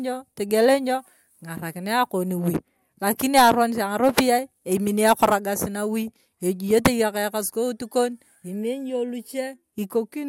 wui. lakini aronis ang'aropiyie emini ekorogas nawui.